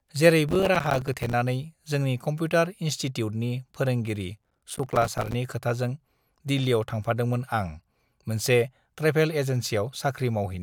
जेरैबो राहा गोथेनानै जोंनि कमपिउटार इन्सिटिटिउटनि फोरोंगिरि सुक्ला सारनि खोथाजों दिल्लियाव थांफादोंमोन आं मोनसे ट्रेभेल एजेन्सियाव साख्रि मावहैनो